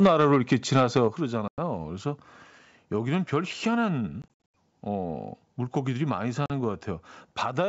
나라로 이렇게 지나서 흐르잖아요. 그래서 여기는 별 희한한 어 물고기들이 많이 사는 것 같아요. 바다에만